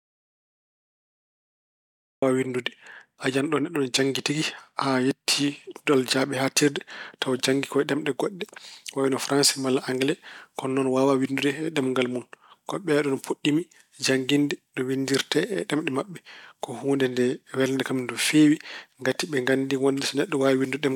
mbaawaa winnndude. A yiyan ɗo neɗɗo ina janngii tigi haa yetti ɗuɗal jaaɓihaatirde tawa janngii ko e ɗemɗe goɗɗe ko wayno Farayse walla Angele. Kono noon waawa winnndude e ɗemngal mun. Ko ɓeeɗoon puɗɗiimi jannginde no winndirte e ɗemɗe maɓɓe. Ko huunde welde kam no feewi ngati ɓe nganndi wonde so neɗɗo waawi winndude